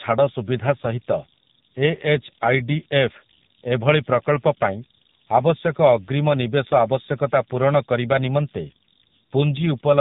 ସୁବିଧା ସହିତ A H I D F ଏଭଳି ପ୍ରକଳ୍ପ ପାଇଁ ଆବଶ୍ୟକ ଅଗ୍ରୀମ ନିବେଶ ଆବଶ୍ୟକତା ପୂରଣ କରିବା ନିମନ୍ତେ ପୁଞ୍ଜି